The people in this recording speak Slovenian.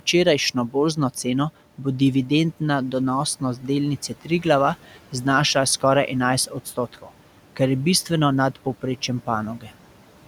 včerajšnjo borzno ceno bo dividendna donosnost delnice Triglava znašala skoraj enajst odstotkov, kar je bistveno nad povprečjem panoge.